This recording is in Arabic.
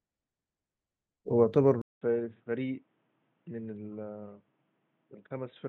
هو يعتبر ف- فريق من ال- الخمس